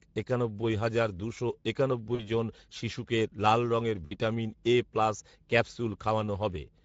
একানব্বই হাজার দুশো একানব্বই জন শিশুকে লাল রঙয়ের ভিটামিন এ প্লাস ক্যাপসুল খাওয়ানো হবে